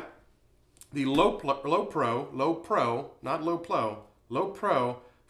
The low, low pro, low pro, not low pro low pro,